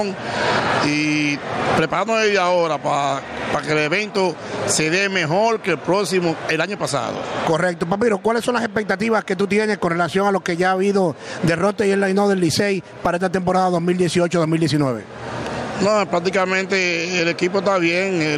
y preparando desde ahora para que el evento se dé mejor que el próximo, el año pasado. Correcto. Papiro, ¿cuáles son las expectativas que tú tienes con relación a lo que ya ha habido derrote y el line del Licey para esta temporada 2018-2019? No, prácticamente el equipo está bien, el